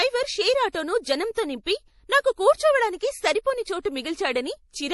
driver share ఆటోను జనంతో నింపి, నాకు కూర్చోవడానికి సరిపోని చోటు మిగిల్చాడని